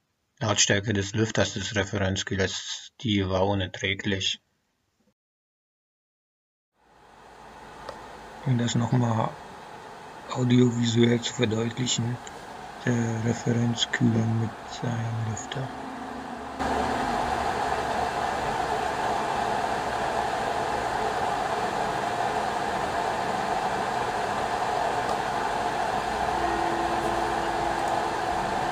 Lautstärke des Lüfters des Referenzkühlers, die war unerträglich. Um das nochmal audiovisuell zu verdeutlichen, der Referenzkühler mit seinem Lüfter.